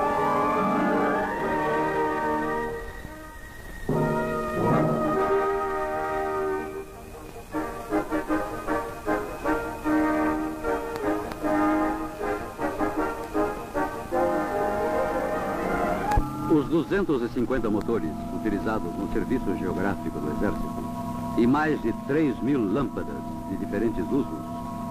dos 250 motores utilizados no Serviço Geográfico do Exército e mais de 3 mil lâmpadas de diferentes usos